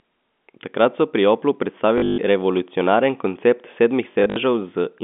Takrat so pri Oplu predstavili revolucionaren koncept sedmih sedežev z